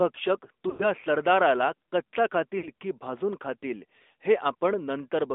नरभक्षक तुझ्या सरदाराला कच्चा खातील की भाजून खातील हे आपण नंतर